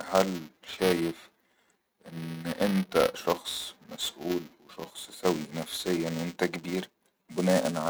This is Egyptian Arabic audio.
هل شايف أن أنت شخص مسؤول وشخص سوي نفسيا وانت كبير بناءن